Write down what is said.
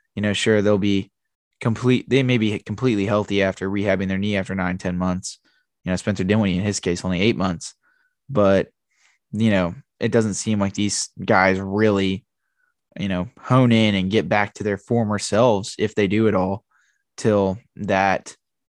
you know, sure, they'll be complete, they may be completely healthy after rehabbing their knee after nine, ten months. You know, Spencer Dinwiddie, in his case, only eight months. But, you know, it doesn't seem like these guys really, you know, hone in and get back to their former selves if they do it all till that